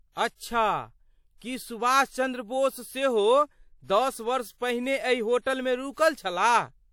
अच्छा! की सुभाष चन्द्र बोस सेहो दश वर्ष पहिने एहि होटलमे रुकल छलाह?